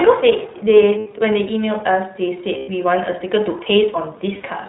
because they they when they email us they say we want a sticker to paste on this car